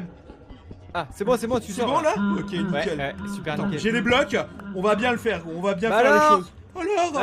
Ah, c'est bon, c'est bon, tu sors. C'est bon là mm. Ok, nickel. Ouais, super J'ai les blocs, on va bien le faire, on va bien bah faire les choses. Oh, alors